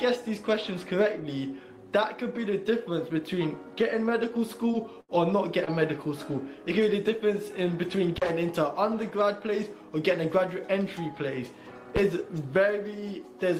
guess these questions correctly, that could be the difference between getting medical school or not getting medical school. It could be the difference in between getting into undergrad place or getting a graduate entry place. It's very, there's